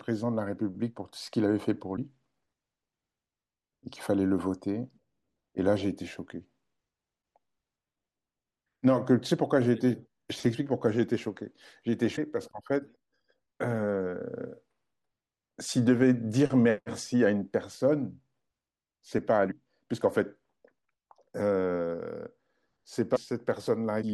président de la République pour tout ce qu'il avait fait pour lui et qu'il fallait le voter. Et là, j'ai été choqué. Non, que, tu sais pourquoi j'ai été, je t'explique pourquoi j'ai été choqué. J'ai été choqué parce qu'en fait, euh, s'il devait dire merci à une personne, c'est pas à lui, puisqu'en fait, euh, c'est pas cette personne-là qui